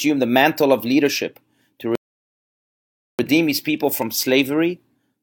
assume the mantle of leadership to redeem his people from slavery,